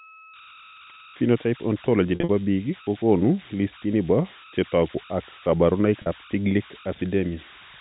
phenotype ontology nebo biik kokoonu listini bo chetogu ak kaborunoik ab Tiglic acidemia